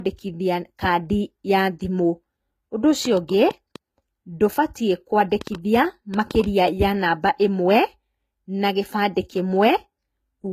kũandĩkithia kadi ya thimũ. Ũndũ ũcio ũngĩ, ndũbatiĩ kũandĩkithia makĩria ya namba ĩmwe na gĩbandĩ kĩmwe nĩ